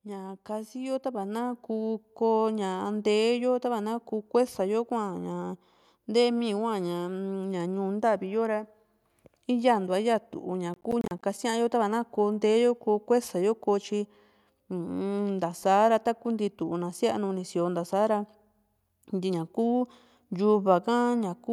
ña kasiyo tava na ku koo ña nteyo tava na koo kuesa yo hua nteemi hua ñaa-m ñuu ntavi yo´ra yaantua yatu kuña kasía yotav na ku nteeyo ku ko kusa yo ku tyi uu-m ntasara taku ntituna sianu ni sío ntasara ñaku yuva ha ñaku